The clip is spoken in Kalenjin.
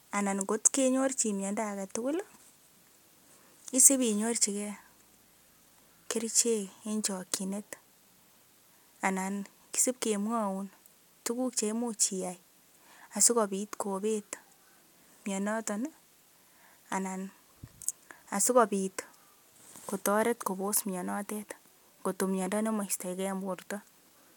anan kot kenyorjin miando age tugul isibinyorjige kerichek en chokinet. Anan kisib kemwaun tuguk che imuch iyai asikobit kobet mianoto anan asikobit kotoret kobos mianotet kotko miando nemoistoge en borto.